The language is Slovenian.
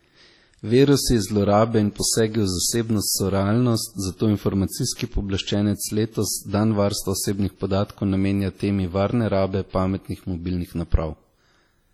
Virusi, zlorabe in posegi v zasebnost so realnost, zato informacijski pooblaščenec letos dan varstva osebnih podatkov namenja temi varne rabe pametnih mobilnih naprav.